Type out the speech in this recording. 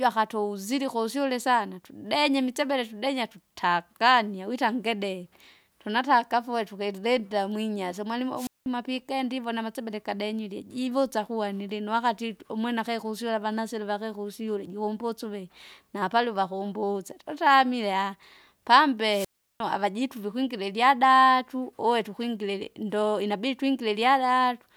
akatu- zili kusyule isana tudenye mitsebele tedenya tutakanya wita ngedere. Tunataka afoe tukedilida mwinyasi umwalimu umwalimu apikenda ivona amasebele kadenyule jivusa kuwanilino wakati itu- umwene akekusyula vanasili wakekusyule juumbusu uvili, napali vakumbutse tutamile aaha! pambele avajitu vikwingira ilyadatu uwe tukwingira ili- ndoinabidi twingire ilyadatu.